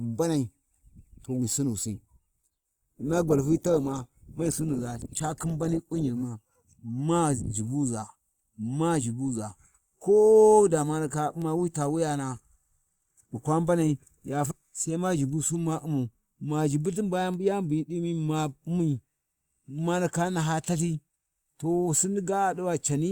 mbanai wi Sunusi, na gwalfi taghima mai Sunaza ca khin mbani ƙwinyighima, ma ʒhibusin ma u'mau, ma ʒhibulthin bi bu yani ɓu ya ɗima ma U’mmi ma ndaka naha talthi, to Sinni ga a ɗira tani,